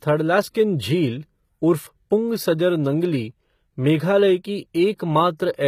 थडलास्केन झील उर्फ़ पुंग सजर नंगली, मेघालय की एकमात्र